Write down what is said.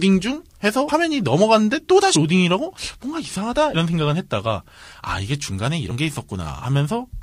중 해서 화면이 넘어갔는데 또다시 로딩이라고 뭔가 이상하다 이런 생각은 했다가 아 이게 중간에 이런 게 있었구나 하면서